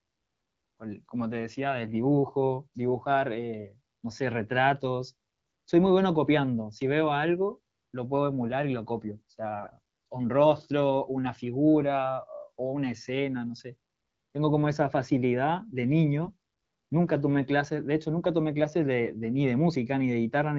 con- como te decía, del dibujo, dibujar, eh, no sé, retratos. Soy muy bueno copiando. Si veo algo, lo puedo emular y lo copio. O sea, un rostro, una figura o una escena, no sé. Tengo como esa facilidad de niño. Nunca tomé clases, de hecho, nunca tomé clases de, de- ni de música, ni de guitarra, ni